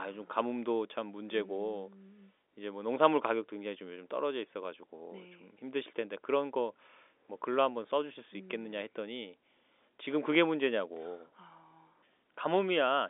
아 요즘 가뭄도 참 문제고 음. 이제 뭐 농산물 가격도 굉장히 좀 요즘 떨어져 있어가지고 네. 좀 힘드실 텐데 그런 거 뭐 글로 한번 써주실 수 있겠느냐 음. 했더니 지금 그게 문제냐고. 아. 가뭄이야